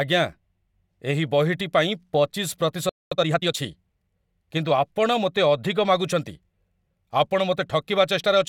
ଆଜ୍ଞା! ଏହି ବହିଟି ପାଇଁ ପଚିଶ ପ୍ରତିଶତ ରିହାତି ଅଛି, କିନ୍ତୁ ଆପଣ ମୋତେ ଅଧିକ ମାଗୁଛନ୍ତି। ଆପଣ ମୋତେ ଠକିବା ଚେଷ୍ଟାରେ